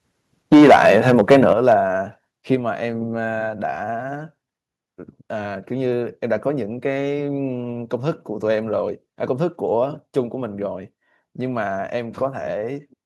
với lại thêm một cái nữa là khi mà em à, đã à, kiểu như em đã có những cái ừm, công thức của tụi em rồi à, công thức của chung của mình rồi nhưng mà em có thể